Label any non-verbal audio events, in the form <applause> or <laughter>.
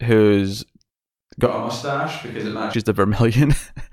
who's got a mustache because it matches the Vermillion. <laughs>